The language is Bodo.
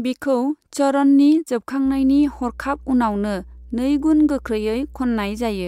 बिखौ चरणनि जोबखांनायनि हरखाब उनावनो नै गुन गोख्रैयै खननाय जायो।